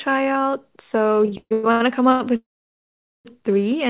try out. So you want to come up with three